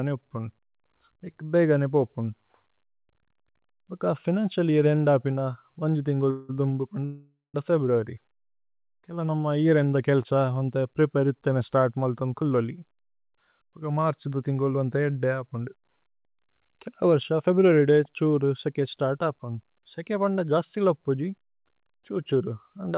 ഉപ്പുന്ദു। ഏക് ബേഗനേ പോപുന്ദു ഭക്ക ഫിനന്ചിഅല് യേഅര് ഏന്ദ്। ഉപ്പിന വന്ജി തിന്ഗ്വലു ദുമ്ബു പന്ദ ഫേബ്രുഅരി। കേല നമ യേഅര് ഏന്ദ കേല്സ വന്തേ പ്രേപരിഥനേ। സ്തര്ത്മല്തമ് കുല്ലോലി ഭക്ക മര്ഛു ദു തിന്ഗ്വലു। വന്തേ ഏദ്ദേ ഉപ്പുന്ദു കേല വര്സ ഫേബ്രുഅരി ദയ്। ഛുരു സേകേ സ്തര്ത് ഉപ്പുന്ദു സേകേ പന്ദ ജസ്ത് ലപ്പുജി। ഛ്ഹുരു ഛുര്। അന്ദ